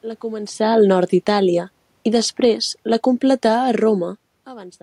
la començà al nord d'Itàlia i després la completà a Roma abans